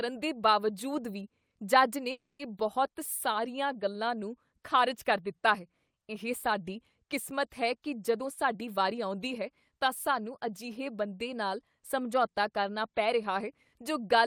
ਕਰਨ ਦੇ ਬਾਵਜੂਦ ਵੀ ਜੱਜ ਨੇ ਬਹੁਤ ਸਾਰੀਆਂ ਗੱਲਾਂ ਨੂੰ ਖਾਰਜ ਕਰ ਦਿੱਤਾ ਹੈ ਇਹ ਸਾਡੀ ਕਿਸਮਤ ਹੈ ਕੀ ਜਦੋਂ ਸਾਡੀ ਵਾਰੀ ਆਉਂਦੀ ਹੈ ਤਾਂ ਸਾਨੂੰ ਅਜਿਹੇ ਬੰਦੇ ਨਾਲ ਸਮਝੌਤਾ ਕਰਨਾ ਪੈ ਰਿਹਾ ਹੈ ਜੋ ਗੱਲ